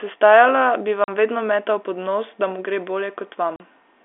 sestajala, bi vam vedno metal pod nos, da mu gre bolje, kot vam.